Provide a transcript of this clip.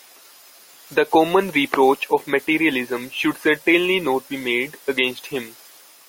The common reproach of materialism should certainly not be made against him.